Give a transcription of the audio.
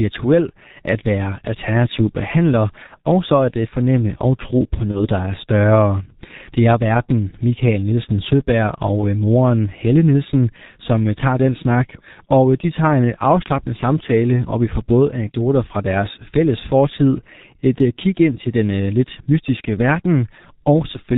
spirituel, at være alternativ behandler, og så at øh, fornemme og tro på noget, der er større. Det er verden Michael Nielsen Søberg og moren Helle Nielsen, som tager den snak, og de tager en afslappende samtale, og vi får både anekdoter fra deres fælles fortid, et øh, kig ind til den øh, lidt mystiske verden, og selvfølgelig